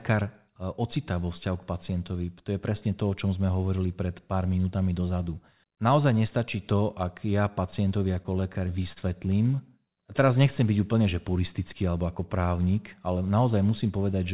lekár e, ocitá vo vzťahu k pacientovi. To je presne to, o čom sme hovorili pred pár minútami dozadu. Naozaj nestačí to, ak ja pacientovi ako lekár vysvetlím, teraz nechcem byť úplne že puristický alebo ako právnik, ale naozaj musím povedať, že